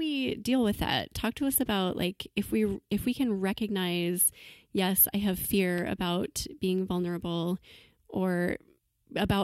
we deal with that? Talk to us about like if we if we can recognize, yes, I have fear about being vulnerable or about